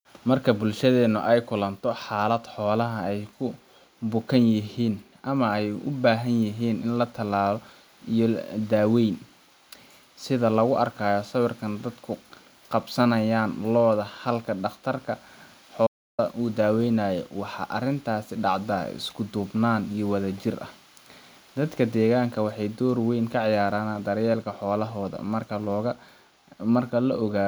Marka bulshadhenu ayy kulanto xalad xolaha ayy kubukanyihin ama ey ubahanyihin in latalalo iyo daweyn sidha laguarkayo sawirka dadku qabsanayan loada halka daqtarka xoladha uu daweynya waxey arintasii dacdaa iskudubnan iyo wadhajir ahh, dadka deganka waxey dor weyn kacayaran daryelka xolahodha marka laogadho